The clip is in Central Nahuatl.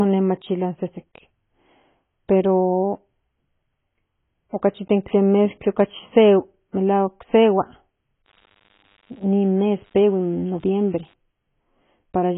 monenmachili in sesekperoe okachi den len mezkli okachi sehua melahuak sehua nin mes pehui in noviembre para